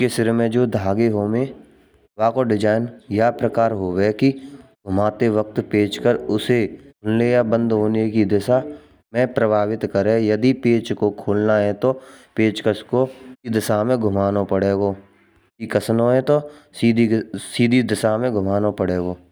के शिर मा जो धागे होमे, वाका डिज़ाइन या प्रकार होवे की घुमाते वक्त पेचक्र उसे लाया बंद होने की दिशा मा प्रवाहित करे। यदि पेच को खोलना है तो पेंचकस को उलटी दिशा मा घुमाना पड़ेगो यदि कसना है तो सीधी दिशा मा घुमाना पड़ेगो।